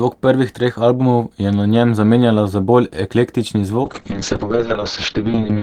Zvok prvih treh albumov je na njem zamenjala za bolj eklektični zvok in se povezala s številnimi